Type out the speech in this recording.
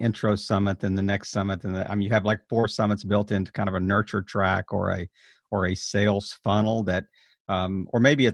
intro summit and the next summit, and the, I mean, you have like four summits built into kind of a nurture track or a or a sales funnel that, um, or maybe